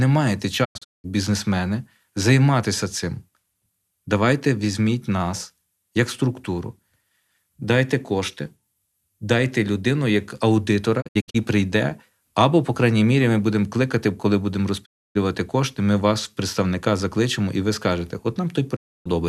не маєте часу, як бізнесмени, займатися цим. Давайте візьміть нас як структуру, дайте кошти, дайте людину як аудитора, який прийде. Або, по крайній мірі, ми будемо кликати, коли будемо розподілювати кошти, ми вас, представника, закличемо, і ви скажете: от нам той проект подобається.